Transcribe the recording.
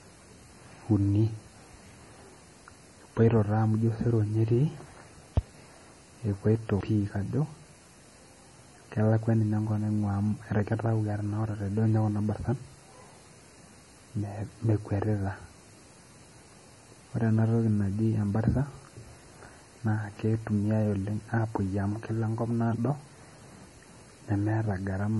uni. Epoito naa amu ijo osero ninye etii epoito pii kajo kelakuo enkop ning'ua amu ijo kitau etanaurate ninche kuna bartan mekwetita. Ore ena toki naji ebarta naa ketumiai oleng' apuyie amu kepuo enkop naado neemeta gharama